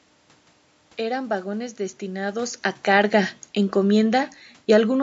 Eran vagones destinados a carga, encomienda y algunos